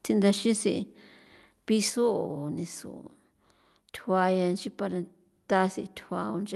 thindaxisi piso o niso thjua ya nchi para tasi thjua ese